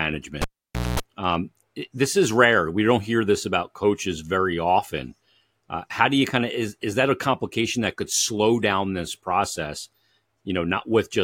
management um, this is rare. We don't hear this about coaches very often. Uh, how do you kind of is is that a complication that could slow down this process? You know, not with just